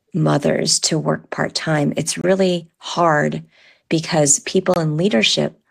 mothers to work part time, it's really hard because people in leadership